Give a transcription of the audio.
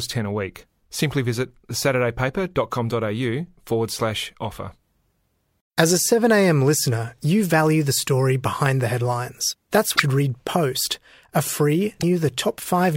a week. Simply visit thesaturdaypaper.com.au forward slash offer. As a 7am listener, you value the story behind the headlines. That's should read Post, a free you the top five